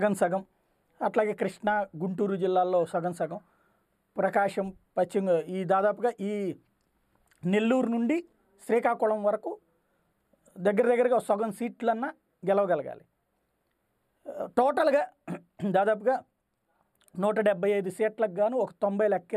సగం సగం అట్లాగే కృష్ణా గుంటూరు జిల్లాల్లో సగం సగం ప్రకాశం పశ్చిమ ఈ దాదాపుగా ఈ నెల్లూరు నుండి శ్రీకాకుళం వరకు దగ్గర దగ్గరగా సగం సీట్లన్నా గెలవగలగాలి టోటల్గా దాదాపుగా నూట డెబ్బై ఐదు సీట్లకు గాను ఒక తొంభై